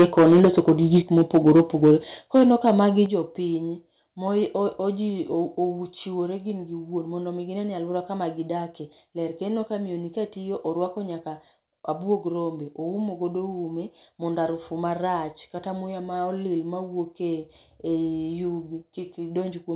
Iloso kodgi gik mopogore opogore. Koro ineno ka magi jopiny, mochiwore gin giwuon mondo gineni alwora kama gidake ler. Kendo ineno ka miyoni katiyo, orwako nyaka abuog rombe, oumo ume, mondo arufu marach kata muya ma olil mawuoke ei yugi, kik donj kuome